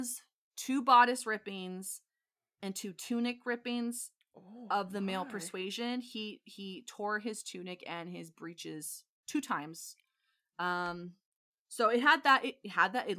two bodice rippings and two tunic rippings oh, of the my. male persuasion. He he tore his tunic and his breeches two times. Um so it had that it had that it